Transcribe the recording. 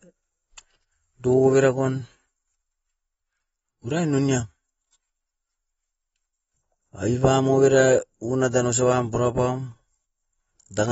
douobera kon uruain noniam, aiba mobira unat anos e wam purapaum dangan